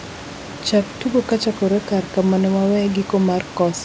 chak tugo kochakore kare kamane waweye giko mar kosa